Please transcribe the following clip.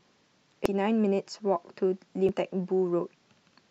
nine minutes' walk to Lim Teck Boo Road